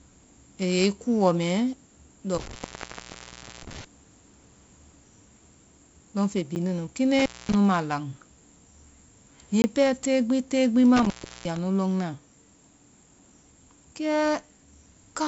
ayɛi kuuɔ mɛɛ lɔ lɔn fen bihi nunu kinɛi nu ma lan, hihi pɛɛ tee gbi tee gbi maa nu lɔnna, kɛ